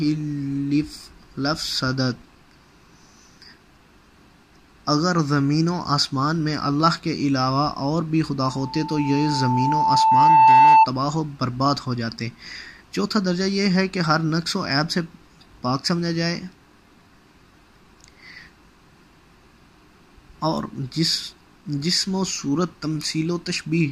है अगर ज़मीन व आसमान में अल्लाह के अलावा और भी खुदा होते तो ये ज़मीन व आसमान दोनों तबाह बर्बाद हो जाते चौथा दर्जा ये है कि हर नक्स व ऐब से पाक समझा जाए और जिस जिसम सूरत तमसील तशबी